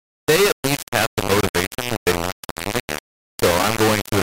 they at least have the motivation that they want to win the game. So I'm going to